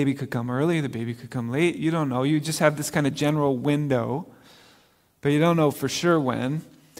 could come early, the baby could come late. You don't know. You just have this kind of general window, but you don't know for sure when.